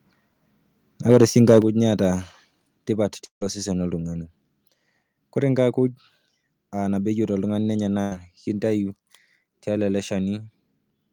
na ore sii inkaakuj neata tipat osesen loltung'ani. Kore inkaakuj nabo eyeuta oltung'ani nenya naa keitayu tialo ele shani,